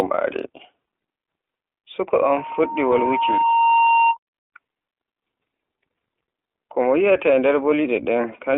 ñyalawmare, suka on fuɗɗi wolwuki, ko mi yiata e nder boliɗe den